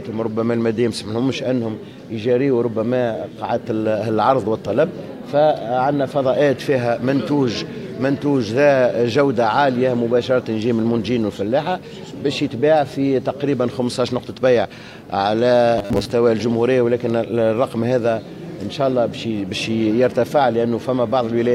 ربما الماديه ما يسمحلهمش انهم يجاريوا ربما قاعه العرض والطلب فعندنا فضاءات فيها منتوج منتوج ذا جوده عاليه مباشره يجي من المنتجين والفلاحه باش يتباع في تقريبا 15 نقطه بيع على مستوى الجمهوريه ولكن الرقم هذا ان شاء الله باش بشي يرتفع لانه فما بعض الولايات